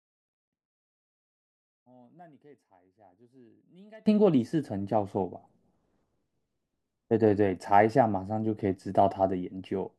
哦，那你可以查一下，就是你应该听过李世成教授吧？对对对，查一下，马上就可以知道他的研究。